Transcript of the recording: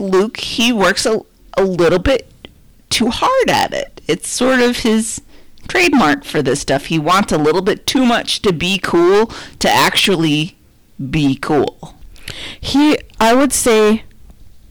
Luke, he works a, a little bit too hard at it. It's sort of his trademark for this stuff. He wants a little bit too much to be cool to actually be cool. He I would say